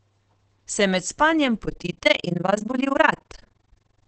Se med spanjem potite in vas boli vrat?